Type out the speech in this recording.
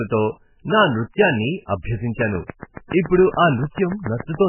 నా నృత్యాన్ని అభ్యసించాను, ఇప్పుడు ఆ నృత్యం నచ్చుతోంది.